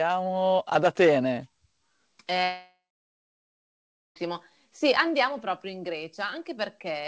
andiamo ad Atene. Ecco, facilissimo. Sì, andiamo proprio in Grecia, anche perché